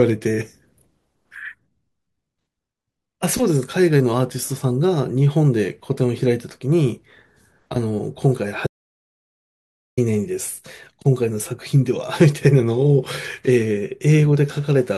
われて、あ、そうです。海外のアーティストさんが日本で個展を開いたときに、あの、今回初何々です。今回の作品では みたいなのを、えー英語で書かれた、